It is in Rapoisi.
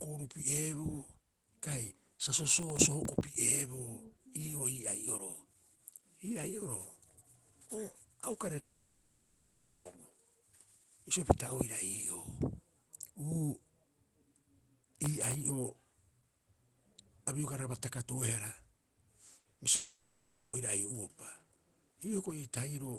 pokopokoorupieeboo kai sa sosooso hokopi'eeboo ii'oo ii ai'oroo. Ii ai'oroo o a uka reetee ariabuu, bisio pita oira ii'oo uu ii ai'oo a biogaraba takatoehara bisio oira ai'o'uopa. Ii'oo hioko'i ii tahiro